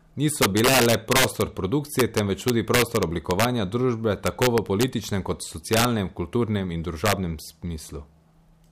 Niso bile le prostor produkcije, temveč tudi prostor oblikovanja družbe tako v političnem kot socialnem, kulturnem in družabnem smislu.